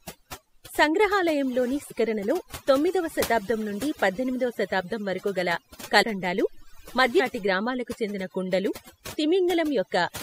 సంగ్రహాలయంలోని సేకరణలో తొమ్మిదవ శతాబ్దం నుండి పద్దెనిమిదవ శతాబ్దం వరకు గల కళాఖండాలు, మధ్యయుగం నాటి గ్రామాలకు చెందిన కుండలు, తిమింగలం యొక్క